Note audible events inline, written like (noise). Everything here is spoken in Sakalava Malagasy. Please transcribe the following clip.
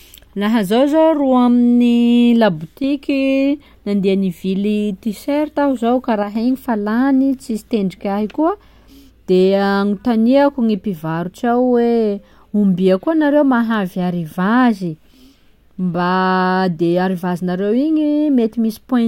Laha zaho zô ro amin'ny (hesitation) labotiky nandea nivily t-shirt aho zao ka raha igny efa lany tsisy tendriky aho koa de agnontaniako gny mpivarotsy ao hoe ombia koa nareo mahavy arrivage i mba (hesitation) de arrivagenareo igny mety misy